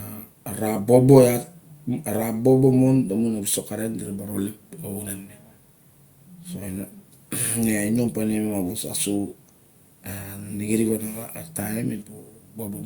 a rabobo iat ra bobo mon a visok karen di raba rolep ine a inom pa nime a wos asu. Ine xirip a taim ni bu bobo